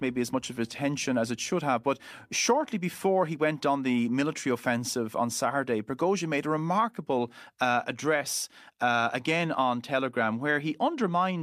maybe as much of attention as it should have. But shortly before he went on the military offensive on Saturday, Prigozhin made a remarkable uh, address uh, again on Telegram, where he undermined